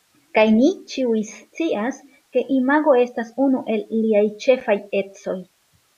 Kaj ni ĉiuj scias, ke imago estas unu el liaj ĉefaj ecoj.